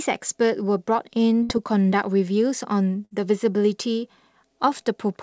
experts were brought in to conduct reviews on the feasibility of the